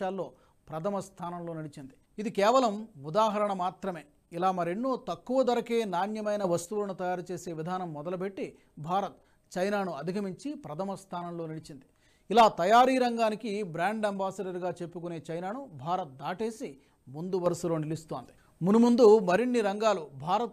దేశాల్లో ప్రథమ స్థానంలో నిలిచింది ఇది కేవలం ఉదాహరణ మాత్రమే ఇలా మరెన్నో తక్కువ ధరకే నాణ్యమైన వస్తువులను తయారు చేసే విధానం మొదలుపెట్టి భారత్ చైనాను అధిగమించి ప్రథమ స్థానంలో నిలిచింది ఇలా తయారీ రంగానికి బ్రాండ్ అంబాసిడర్గా చెప్పుకునే చైనాను భారత్ దాటేసి ముందు వరుసలో నిలుస్తోంది మునుముందు మరిన్ని రంగాలు భారత్కు